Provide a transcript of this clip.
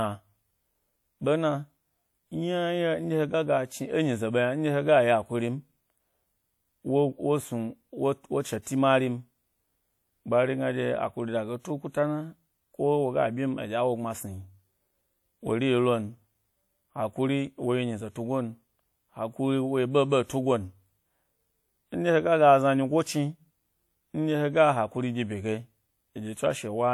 ɗna, ɓena, yna yna nɗye hega ga chni ẻ nyize ɓe yna nɗye hega yi akurin wo, wo snu, wo chete mari n, gbari gna ɗye akuri dage tukatana ko woga ɓyim, a ɗye a wo gbma sni, wori yi lo n, an kuri woyi nyize tu go n akuri woyi ɓeɓe tugon nɗye hega a kuri dyi bye ge aɗye, tswashe, wa